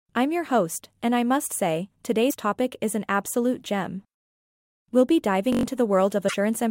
I'm your host, and I must say, today's topic is an absolute gem. We'll be diving into the world of assurance